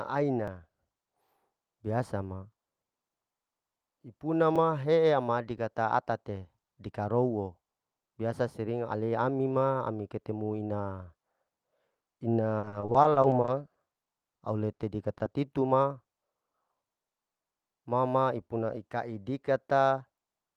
aina biasa ma, ipuna ma he'a ma dikata atate, dikatarowo, biasa sering ale ami ma ami ketemu ina, ina walau ma aulete dikatatitu ma, ma ma ipuna ikaidikata